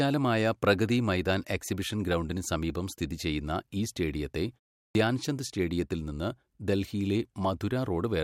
വിശാലമായ പ്രഗതി മൈതാൻ എക്സിബിഷൻ ഗ്രൗണ്ടിനു സമീപം സ്ഥിതി ചെയ്യുന്ന ഈ സ്റ്റേഡിയത്തെ ധ്യാൻചന്ദ് സ്റ്റേഡിയത്തിൽ നിന്ന് ഡൽഹിയിലെ മഥുര റോഡ്